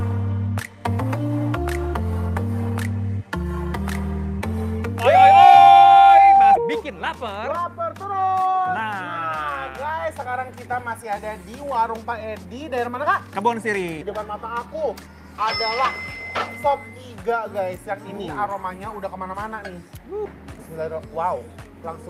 ada di warung Pak Edi. Daerah mana kak? Kebon Siri. Di depan mata aku adalah sop iga guys. Yang ini hmm. aromanya udah kemana-mana nih. Wow, langsung